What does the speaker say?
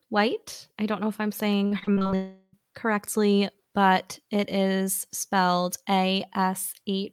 White. I don't know if I'm saying her middle correctly, but it is spelled A S H